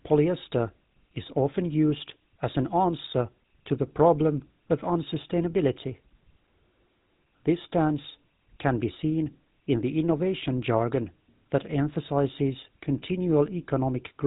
polyester is often used as an answer to the problem of unsustainability. This stance can be seen in the innovation jargon that emphasizes continual economic